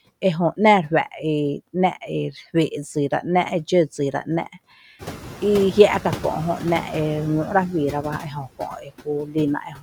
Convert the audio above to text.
jö ‘naa re juⱥ’ e ná’ e fee’ dsira, e ‘na’ e dxǿ dsira, i jia’ ka kö’ jö, ‘ná’ ere ngý’ra juiira bá ejö kö’ ekiulina ejö,